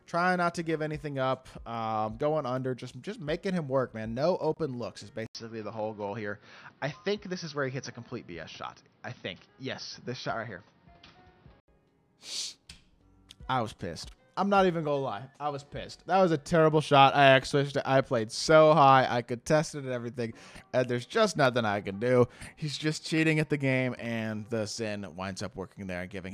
trying not to give anything up, um, going under, just, just making him work, man. No open looks is basically the whole goal here. I think this is where he hits a complete BS shot. I think. Yes, this shot right here. I was pissed. I'm not even gonna lie. I was pissed. That was a terrible shot. I actually I played so high. I contested and everything. And there's just nothing I can do. He's just cheating at the game, and the Zen winds up working there and giving